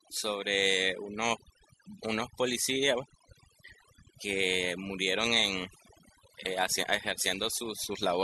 sobre unos, unos policías que murieron en eh, haci- ejerciendo sus sus labores